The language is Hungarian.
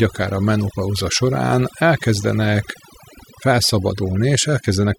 akár a menopauza során elkezdenek felszabadulni, és elkezdenek